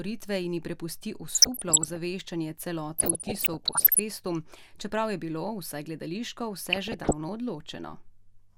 uprizoritve in ji prepusti osuplo ozaveščanje celote vtisov post festum, čeprav je bilo, vsaj gledališko, vse že davno odločeno.